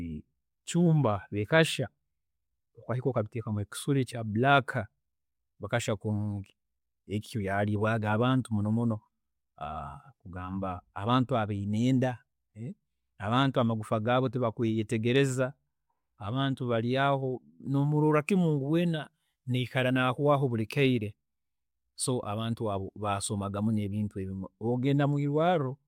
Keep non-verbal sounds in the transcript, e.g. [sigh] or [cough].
okabicuumba bikashya okahika okabiteekamu ekisula ekya black bikashya kurungi. Ebi byaariibwaaga abantu muno muno [hesitation] kugamba abantu abaine enda, abantu amagufwa gaabo tigakweeyetegeereza, abantu baryaaho nomuloorra kimu ngu weena naikara naahwaaho buri kaire, so abantu abo baasomaga muno ebintu ebi. Obu wagendaga mwiirwaarro,